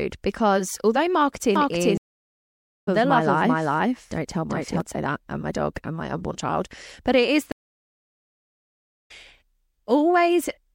because although marketing is of my life, don't tell my fiance that, and my dog, and my unborn child, but it is the Always,